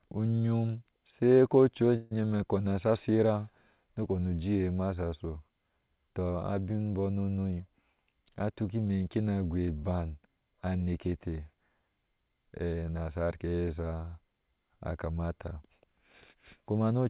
uyom sai ko o cu yime cuhu sa sira su kpeanu ji iya sha shok to abin bɔɔ nono atuk ime kina a gori iban aneke te enasarue eye sha a kamata kuma no